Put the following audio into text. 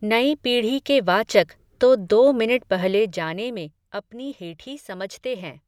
नई पीढ़ी के वाचक तो दो मिनट पहले जाने में अपनी हेठी समझते हैं.